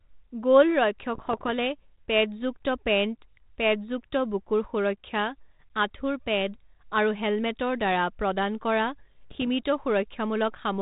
গ'লৰক্ষকসকলে পেডযুক্ত পেণ্ট, পেডযুক্ত বুকুৰ সুৰক্ষা, আঁঠুৰ পেড আৰু হেলমেটৰ দ্বাৰা প্ৰদান কৰা সীমিত সুৰক্ষামূলক